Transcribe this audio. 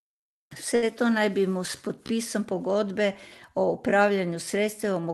Vse to naj bi mu s podpisom pogodbe o upravljanju sredstev